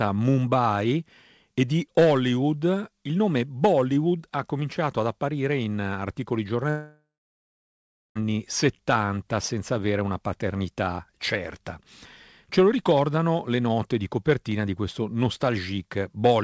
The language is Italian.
Mumbai, e di Hollywood, il nome Bollywood ha cominciato ad apparire in articoli giornalistici anni 70 senza avere una paternità certa. Ce lo ricordano le note di copertina di questo nostalgique